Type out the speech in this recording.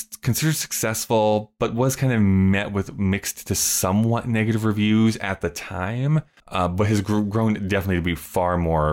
considered successful, but was kind of met with mixed to somewhat negative reviews at the time, uh, but has grown definitely to be far more